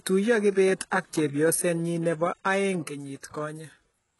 Kituyo Kibet ak chepyosennyi nebo aeng' kenyit konye